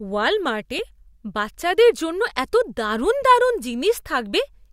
ওয়ালমার্টে বাচ্চাদের জন্য এতো দারুণ দারুণ জিনিস থাকবে